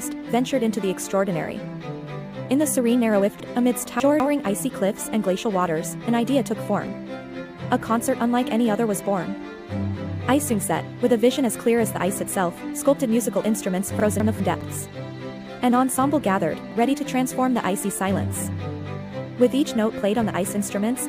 ventured into the extraordinary. In the serene Ifjord, amidst towering icy cliffs and glacial waters, an idea took form. A concert unlike any other was born. Isungset, with a vision as clear as the ice itself, sculpted musical instruments from the frozen depths. An ensemble gathered, ready to transform the icy silence with each note played on the ice instruments,